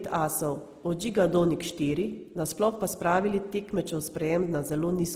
asov, od Žiga Donik štiri, nasploh pa spravili tekmečev sprejem na zelo nizko